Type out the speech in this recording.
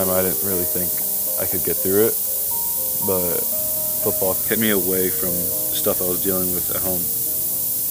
I didn't really think I could get through it, but football kept me away from the stuff I was dealing with at home.